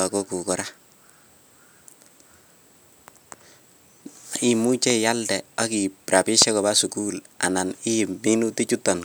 lokokuk kora imuche ialde ak iib rabishek kobaa sukul anan iib minutichoton